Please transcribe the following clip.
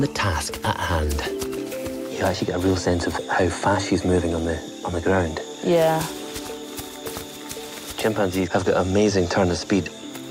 the task at hand. You actually get a real sense of how fast she's moving on the, on the ground. Yeah. Chimpanzees have got amazing turn of speed.